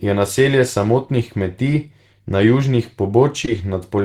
je naselje samotnih kmetij na južnih pobočjih nad